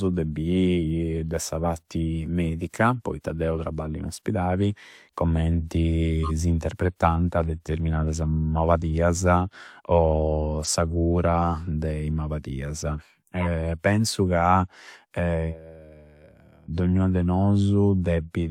de bi chi de sa parti medica, poitta deu trabballu in ospidabi, commenti s'interprentanta determinadasa mabadiasa o sa cura de i mabadiasa. Penzu ca d'ognua de nosu deppidi